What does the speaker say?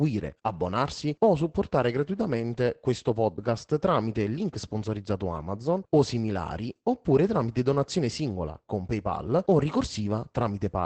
seguire, abbonarsi o supportare gratuitamente questo podcast tramite link sponsorizzato Amazon o similari oppure tramite donazione singola con PayPal o ricorsiva tramite